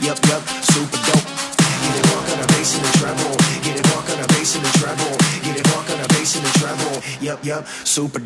Yup, yup, super dope. Get it, walk on the bass and the treble. Get it, walk on the bass and the treble. Get it, buck on the bass and the treble. Yup, yup, super